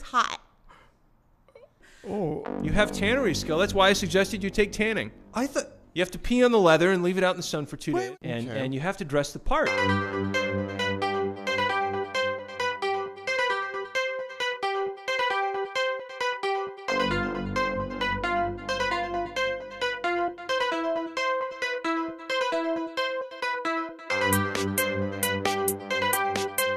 hot. Oh. You have tannery skill. That's why I suggested you take tanning. I thought. You have to pee on the leather and leave it out in the sun for two days. And, okay. and you have to dress the part.